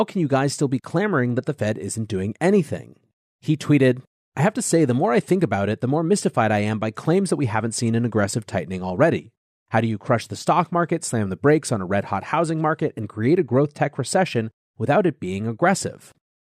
can you guys still be clamoring that the Fed isn't doing anything? He tweeted, I have to say, the more I think about it, the more mystified I am by claims that we haven't seen an aggressive tightening already. How do you crush the stock market, slam the brakes on a red hot housing market, and create a growth tech recession without it being aggressive?